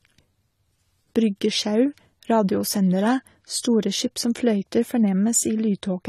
Bryggesjau, radiosendere, store skip som fløyter fornemmes i lydtåken,